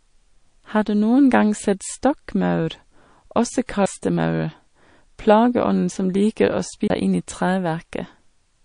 Har du noen gang sett stokkmaur, også kalt hestemaur, plageånden som liker å spise seg inn i treverket?